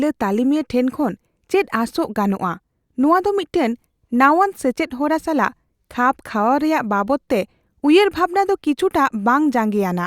ᱛᱟᱹᱞᱤᱢᱤᱭᱟᱹ ᱴᱷᱮᱱ ᱠᱷᱚᱱ ᱪᱮᱫ ᱟᱥᱚᱜ ᱜᱟᱱᱚᱜᱼᱟ ᱾ᱱᱚᱶᱟ ᱫᱚ ᱢᱤᱫᱴᱟᱝ ᱱᱟᱣᱟᱱ ᱥᱮᱪᱮᱫ ᱦᱚᱨᱟ ᱥᱟᱞᱟᱜ ᱠᱷᱟᱯ ᱠᱷᱟᱣᱟᱣ ᱨᱮᱭᱟᱜ ᱵᱟᱵᱚᱫᱛᱮ ᱩᱭᱦᱟᱹᱨᱵᱷᱟᱵᱱᱟ ᱫᱚ ᱠᱤᱪᱷᱩᱴᱟᱜ ᱵᱟᱝ ᱡᱟᱸᱜᱮᱭᱟᱱᱟᱜ